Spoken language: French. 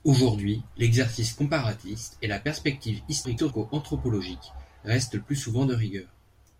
Aujourd'hui, l'exercice comparatiste et la perspective historico-anthropologique restent le plus souvent de rigueur.